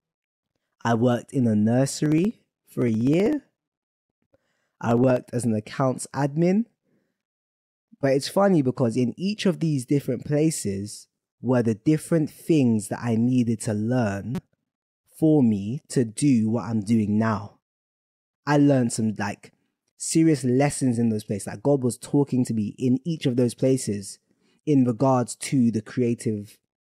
I worked in a nursery for a year. I worked as an accounts admin. But it's funny because in each of these different places were the different things that I needed to learn for me to do what I'm doing now. I learned some like serious lessons in those places. Like God was talking to me in each of those places in regards to the creative